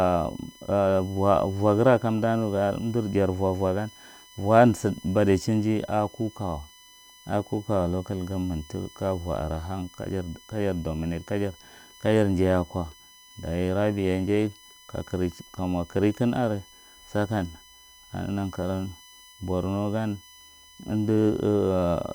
vwa, wa gara kamda nugan vwan barichin di a kukawa, a kukawa local gamman ta ka uwa are hang kajar kajar, dominate, kajar njai kwa. Dayi nabi ye ka mwa karikan are sakan, ado nankawan, borno gan amda